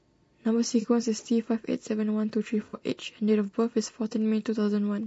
Number Sequence is T five eight seven one two three four H and date of birth is fourteen May two thousand and one